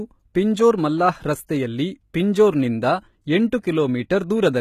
ಪಿಂಜೋರ್-ಮಲ್ಲಾಹ್ ರಸ್ತೆಯಲ್ಲಿ ಪಿಂಜೋರ್‌ನಿಂದ ಎಂಟು ಕಿಲೋಮೀಟರ್ ದೂರದಲ್ಲಿದೆ.